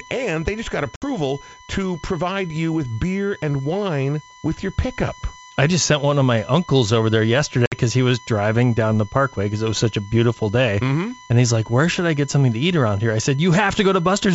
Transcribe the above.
and they just got approval to provide you with beer and wine with your pickup. I just sent one of my uncles over there yesterday because he was driving down the parkway because it was such a beautiful day. Mm-hmm. And he's like, Where should I get something to eat around here? I said, You have to go to Buster's